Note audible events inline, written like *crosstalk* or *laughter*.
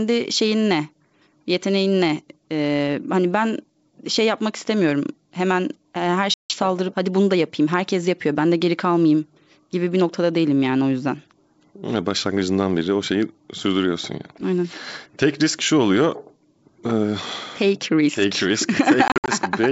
kendi şeyin ne yeteneğin ne e, hani ben şey yapmak istemiyorum hemen e, her saldırıp hadi bunu da yapayım herkes yapıyor ben de geri kalmayayım gibi bir noktada değilim yani o yüzden. Başlangıcından beri o şeyi sürdürüyorsun yani. Aynen. Tek risk şu oluyor. Take risk. Take risk. Take risk *laughs*